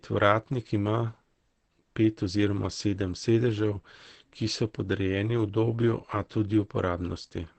petvratnik ima pet oziroma sedem sedežev, ki so podrejeni udobju, a tudi uporabnosti.